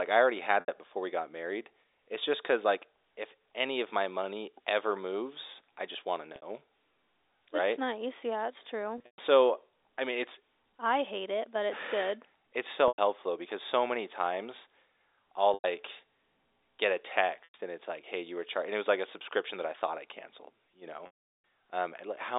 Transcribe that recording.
Like I already had that before we got married. It's just because like if any of my money ever moves, I just want to know. Right? It's nice. Yeah, it's true. And so I mean, it's I hate it, but it's good. it's so helpful though, because so many times I'll like get a text and it's like, "Hey, you were charged," and it was like a subscription that I thought I canceled. You know. Um, how